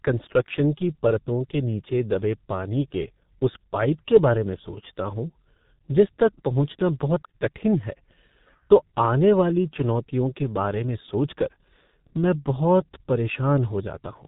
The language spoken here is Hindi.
कंस्ट्रक्शन की परतों के नीचे दबे पानी के उस पाइप के बारे में सोचता हूँ, जिस तक पहुँचना बहुत कठिन है, तो आने वाली चुनौतियों के बारे में सोच कर मैं बहुत परेशान हो जाता हूँ।